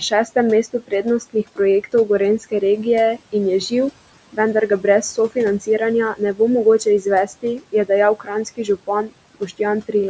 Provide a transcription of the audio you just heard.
šestem mestu prednostnih projektov gorenjske regije in je živ, vendar ga brez sofinanciranja ne bo mogoče izvesti, je dejal kranjski župan Boštjan